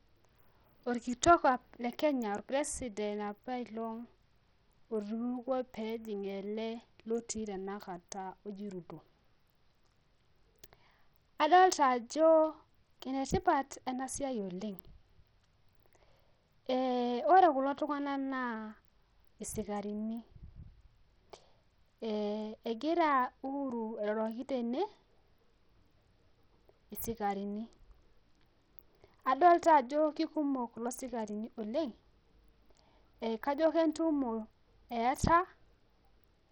orkitok le kenya orpresident apailong otupukuo pejing elebotii tanakata oji ruto adolta ajo enetipat ena siai oleng, egira uhuru airoroki isikarini adolta ajo kekumok kulo sikarini oleng kajo kentumi eeta